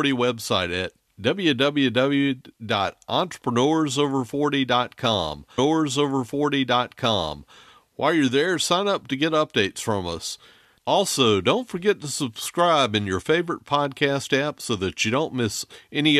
website at www.entrepreneursover40.com. While you're there, sign up to get updates from us. Also, don't forget to subscribe in your favorite podcast app so that you don't miss any